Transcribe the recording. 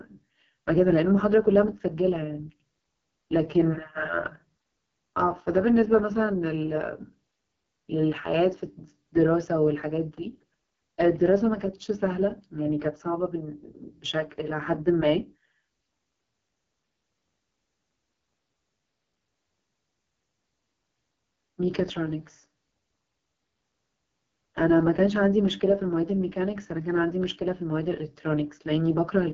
ما كده لان المحاضره كلها متسجله يعني لكن اه فده بالنسبه مثلا لل... للحياه في الدراسه والحاجات دي الدراسه ما كانتش سهله يعني كانت صعبه بن... بشكل الى حد ما ميكاترونكس انا ما كانش عندي مشكله في المواد الميكانيكس انا كان عندي مشكله في المواد الالكترونيكس لاني بكره